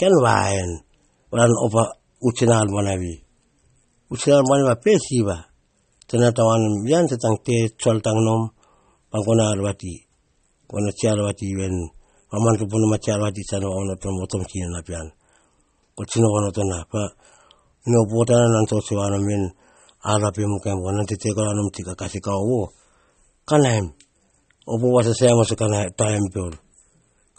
kan va yen. Pana op uts pa ar buanavi. Uts buanavi va pe siva, nata wa nom veni yian tsa pe tsuar tangom. Ka gono ar vati, mono tsiar va ti, mama topo nom tom tsinana pean tsino onoto na mea potatana nan tso tsue wa nom veni ar va pe mukai bau ka tso tsue nom ka kas e kauvo ka naim op va sasaim pior,